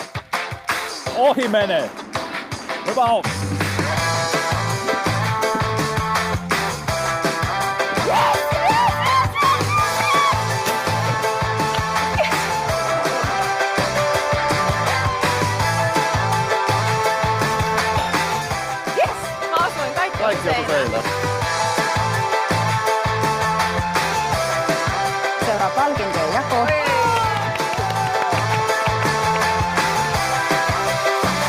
Oh, Jimene! Hör auf! Yes, last Thank you for very much.